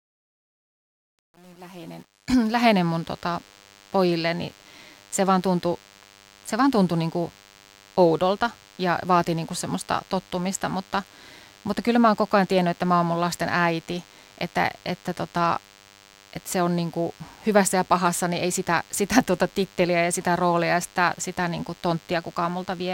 kuin toinen nainen on niin, kuin niin läheinen, läheinen mun tota, pojille, niin se vaan tuntui, se vaan tuntui niin kuin oudolta ja vaati niin kuin semmoista tottumista, mutta, mutta kyllä mä oon koko ajan tiennyt, että mä oon mun lasten äiti, että, että tota, että se on niin kuin hyvässä ja pahassa, niin ei sitä, sitä tota titteliä ja sitä roolia ja sitä, sitä niin kuin tonttia kukaan multa vie.